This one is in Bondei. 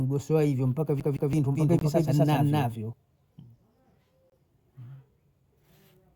igosowe hivyo mpaka vya vintu mpaka hivi sasa ninavyo,